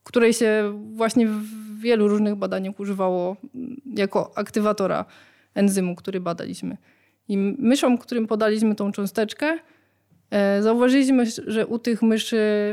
której się właśnie w wielu różnych badaniach używało mm, jako aktywatora enzymu, który badaliśmy. I myszom, którym podaliśmy tą cząsteczkę, e, zauważyliśmy, że u tych myszy